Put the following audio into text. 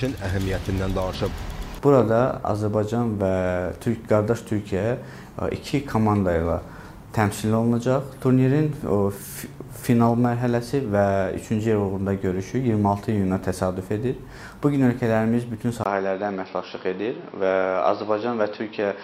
əhəmiyyətindən danışıb. Burada Azərbaycan və Türk qardaş Türkiyə e, iki komanda ilə təmsil olunacaq. Turnirin final mərhələsi və 3-cü yer uğrunda görüşü 26 iyuna təsadüf edir. Bu gün ölkələrimiz bütün sahələrdə əməkdaşlıq edir və Azərbaycan və Türkiyə